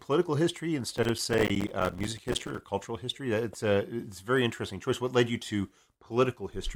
political history instead of, say, uh, music history or cultural history. It's a uh, it's a very interesting choice. What led you to political history